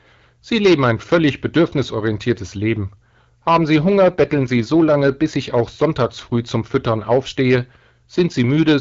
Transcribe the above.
Sie leben ein völlig bedürfnisorientiertes Leben. Haben sie Hunger, betteln sie so lange, bis ich auch sonntags früh zum Füttern aufstehe. Sind sie müde,